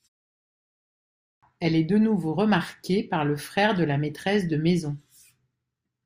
elle est de nouveau remarquée par le frère de la maîtresse de maison.